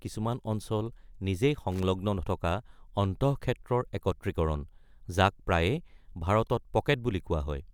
কিছুমান অঞ্চল নিজেই সংলগ্ন নথকা অন্তঃক্ষেত্ৰৰ একত্ৰীকৰণ, যাক প্ৰায়ে ভাৰতত "পকেট" বুলি কোৱা হয়।